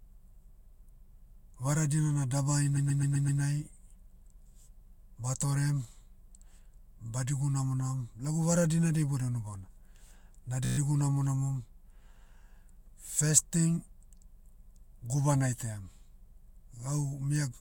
vara dinana dabai nai, batorem, badigu namonam. Lagu vara dinadia iboudai unu baona. Na digu namonamom, first thing, guba naitaiam. Gau mia,